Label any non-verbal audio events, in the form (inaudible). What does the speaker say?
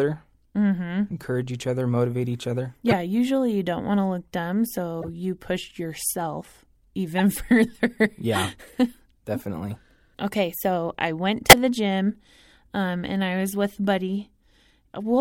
other. Mm-hmm. Encourage each other, motivate each other. Yeah, usually you don't want to look dumb, so you push yourself even (laughs) further. yeah, (laughs) definitely. Okay, so I went to the gym um, and I was with Buddy. We'll